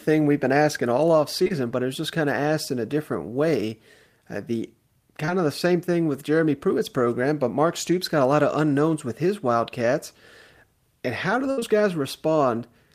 thing we've been asking all off season, but it was just kind of asked in a different way. Uh, the kind of the same thing with Jeremy Pruitt's program, but Mark Stoops got a lot of unknowns with his Wildcats. And how do those guys respond